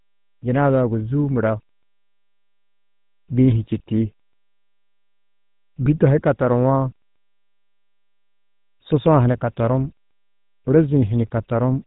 Yina ada ôguzuu mura bî-ĩ hi čîti, bî to hi katoruwo susu-ã ha ni katorum, ôrozi-ĩ hi ni katorum